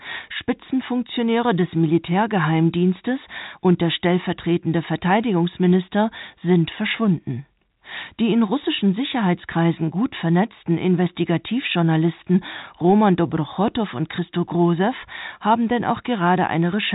Spitzenfunktionäre des Militärgeheimdienstes und der stellvertretende Verteidigungsminister sind verschwunden die in russischen Sicherheitskreisen gut vernetzten Investigativjournalisten Roman Dobrochotow und Christo Grosev haben denn auch gerade eine